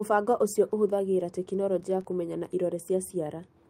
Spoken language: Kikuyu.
Mũbango ũcio ũhũthagĩra tekinoronjĩ ya kũmenya na irore cia ciara